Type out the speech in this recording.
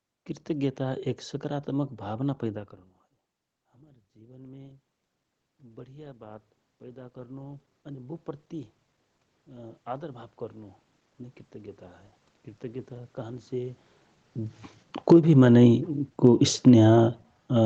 कृतज्ञता एक सकरात्मक भावना पैदा करनो हए । हमर जिवनमे बढिया वात पैदा करनो आनि बो प्रति आदर भव करनो कृतज्ञता हए । कृतज्ञता कहनसे कोइ भि मनै स्नेह